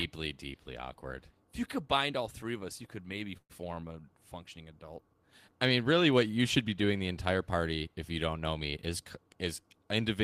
deeply, could, deeply awkward. If you combined all three of us, you could maybe form a functioning adult. I mean, really, what you should be doing the entire party, if you don't know me, is is individually